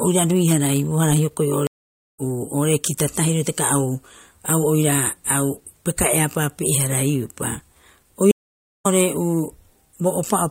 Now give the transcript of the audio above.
oira rui- haraibohara hiokoi oo'ore uu oo'ore kita tahiro hitaka au- au oira au pekaa eapaapi'eharaaiupa. oo'ore bo opa'ope